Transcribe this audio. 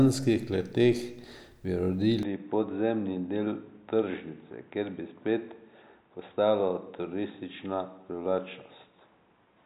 kleteh bi uredili podzemni del tržnice, kar bi spet postalo turistična privlačnost.